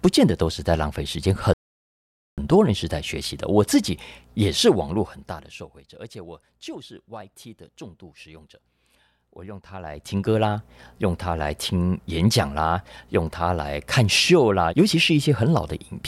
不见得都是在浪费时间，很多人是在学习的。我自己也是网络很大的受惠者，而且我就是 Y T 的重度使用者。我用它来听歌啦，用它来听演讲啦，用它来看秀啦。尤其是一些很老的影